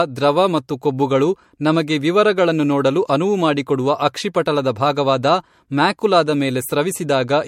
ದ್ರವ ಮತ್ತು ಕೊಬ್ಬುಗಳು , ನಮಗೆ ವಿವರಗಳನ್ನು ನೋಡಲು ಅನುವು ಮಾಡಿಕೊಡುವ ಅಕ್ಷಿಪಟಲದ ಭಾಗವಾದ ಮ್ಯಾಕುಲಾದ ಮೇಲೆ ಸ್ರವಿಸಿದಾಗ